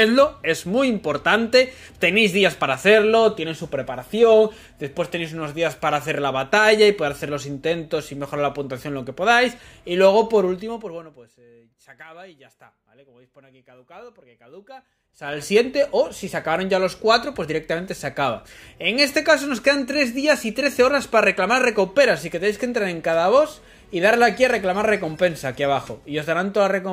Hacedlo, es muy importante. Tenéis días para hacerlo, tienen su preparación. Después tenéis unos días para hacer la batalla y poder hacer los intentos y mejorar la puntuación lo que podáis. Y luego, por último, pues bueno, pues eh, se acaba y ya está, ¿vale? Como veis, pone aquí caducado porque caduca, sale el siguiente. O si se acabaron ya los cuatro, pues directamente se acaba. En este caso, nos quedan tres días y 13 horas para reclamar recupera, Así que tenéis que entrar en cada boss y darle aquí a reclamar recompensa aquí abajo. Y os darán todas las